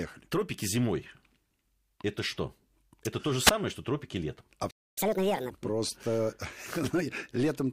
Поехали. Тропики зимой. Это что? Это то же самое, что тропики летом. Абсолютно верно. Просто ну, летом